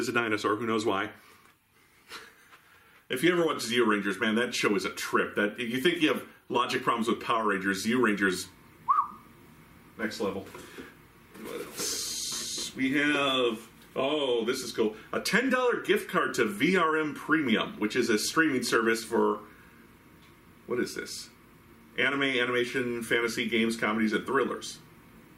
as a dinosaur. Who knows why. If you ever watch Zeo Rangers, man, that show is a trip. That you think you have logic problems with Power Rangers, Zeo Rangers, next level. We have oh, this is cool. A ten dollar gift card to VRV Premium, which is a streaming service for what is this? Anime, animation, fantasy, games, comedies, and thrillers.